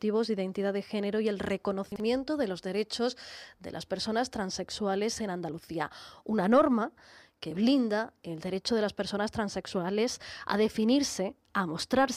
Motivos de Identidad de Género y el reconocimiento de los derechos de las personas transexuales en Andalucía. Una norma que blinda el derecho de las personas transexuales a definirse, a mostrarse